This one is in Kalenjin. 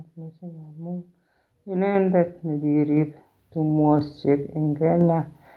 missing, amun inendet nekirib timwosiek en Kenya